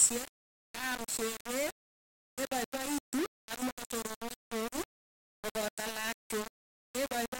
kaam sherehe kepaipaitu kopoton choronok chuk, kopoto laak chuuk. Kepaipaitu